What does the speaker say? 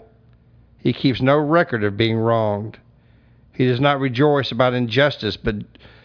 He keeps no record of being wronged. He does not rejoice about injustice, but